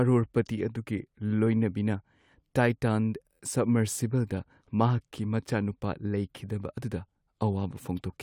ꯀꯔꯣꯔꯄꯇꯤ ꯑꯗꯨꯒꯤ ꯂꯣꯏꯅꯕꯤꯅ ꯇꯥꯏꯇꯥꯟ ꯁꯕꯃꯔꯁꯤꯕꯜꯗ ꯃꯍꯥꯛꯀꯤ ꯃꯆꯥꯅꯨꯄꯥ ꯂꯩꯈꯤꯗꯕ ꯑꯗꯨꯗ ꯑꯋꯥꯕ ꯐꯣꯡꯗꯣꯛꯈꯤ꯫